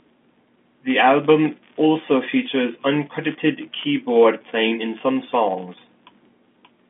The album also features uncredited keyboard playing in some songs.